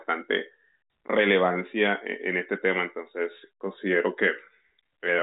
bastante relevancia e- en este tema. Entonces, considero que, eh,